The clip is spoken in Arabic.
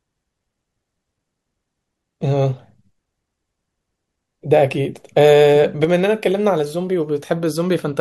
اه ده اكيد آه، بما اننا اتكلمنا على الزومبي وبتحب الزومبي فانت